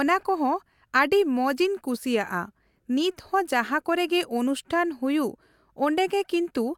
ᱚᱱᱟ ᱠᱚᱦᱚᱸ ᱟᱹᱰᱤ ᱢᱚᱡᱽ ᱤᱧ ᱠᱩᱥᱤᱣᱟᱜᱼᱟ ᱾ ᱱᱤᱛᱦᱚᱸ ᱡᱟᱦᱟᱸ ᱠᱚᱨᱮᱜᱮ ᱚᱱᱩᱥᱴᱷᱟᱱ ᱦᱩᱭᱩᱜ ᱚᱸᱰᱮᱜᱮ ᱠᱤᱱᱛᱩ